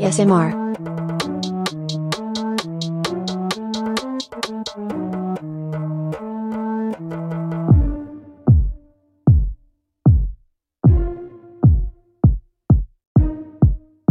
ASMR.